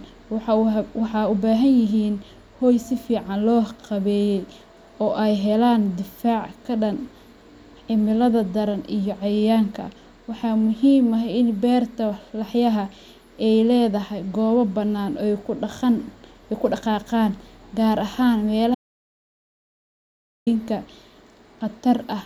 waxay u baahan yihiin hoy si fiican loo qaabeeyey oo ay ka helaan difaac ka dhan ah cimilada daran iyo cayayaanka. Waxa muhiim ah in beerta laxyaha ay leedahay goobo bannaan oo ay ku dhaqaaqaan, gaar ahaan meelaha khatar ah